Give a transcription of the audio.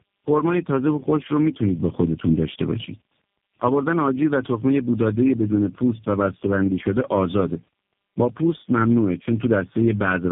خرمای تازه و خوش رو میتونید با خودتون داشته باشید. آوردن آجیل و تخمه بوداده بدون پوست و بسته‌بندی شده آزاده. با پوست ممنوعه چون تو دسته بذرها